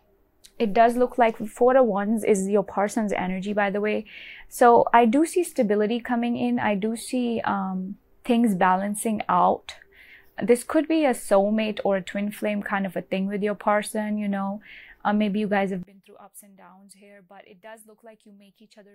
it does look like four of wands is your person's energy, by the way. So I do see stability coming in. I do see um, things balancing out this could be a soulmate or a twin flame kind of a thing with your person, you know. Uh, maybe you guys have been through ups and downs here, but it does look like you make each other